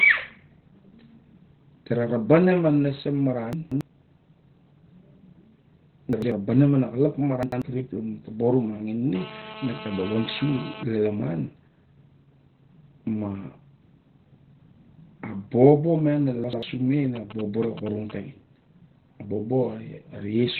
De ra, ra ba ne ma nenese maran. de ra ra ba na ma na xalap maran kirip lamun ne ta ba wan su lalaman. ma bobo miang na laxasu me ina a bobo xa orong taxin a bobo re iesu.